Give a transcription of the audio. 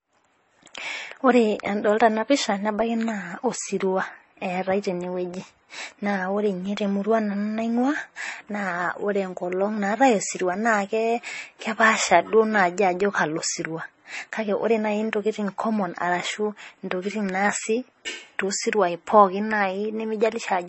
Ore adolta ena pisha. nebaiki naa osirua eetae tene wueji. naa ore ninye temurua nanu naingua. naa ore enkolong' naatae osirua naa keepasha duoo naaji ajo kalo sirua. kake ore naaji ntokitin common arashu ntokitin naasi. tosituai naaji. nimijalisja ajo